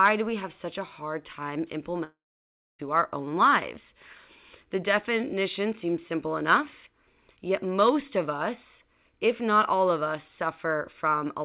do we have such a hard time implementing into our own lives? The definition seems simple enough, yet, most of us if not all of us, suffer from a